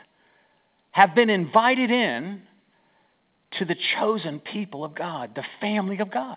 have been invited in to the chosen people of God, the family of God?